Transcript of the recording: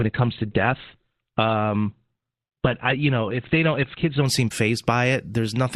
it comes to death. Um, but I, you know, if they don't, if kids don't seem phased by it, there's nothing